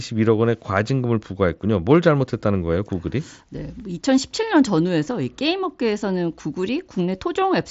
원의 과징금을 부과했군요. 뭘 잘못했다는 거예요, 구글이? 네, 2017년 뭐 전후에서 이 게임 업계에서는 구글이 국내 토종